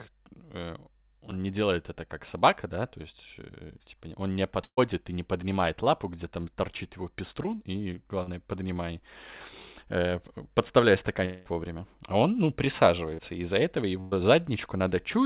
э, он не делает это как собака, да, то есть, э, типа, он не подходит и не поднимает лапу, где там торчит его пеструн, и, главное, поднимай э, подставляя стаканчик вовремя. А он, ну, присаживается. Из-за этого его задничку надо